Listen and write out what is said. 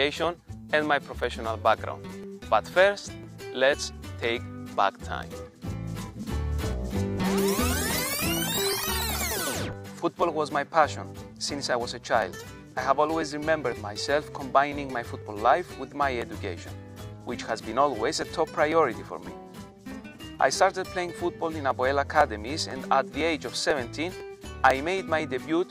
education and my professional background. But first, let's take back time. Football was my passion since I was a child. I have always remembered myself combining my football life with my education, which has been always a top priority for me. I started playing football in Apoel academies and at the age of 17, I made my debut